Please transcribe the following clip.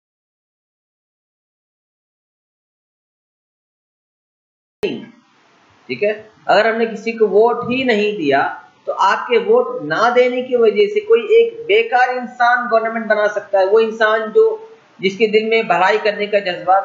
नहीं ठीक है अगर हमने किसी को वोट ही नहीं दिया तो आपके वोट ना देने की वजह से कोई एक बेकार इंसान गवर्नमेंट बना सकता है वो इंसान जो जिसके दिल में भलाई करने का जज्बा